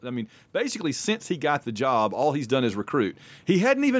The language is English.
I mean, basically, since he got the job, all he's done is recruit. He hadn't even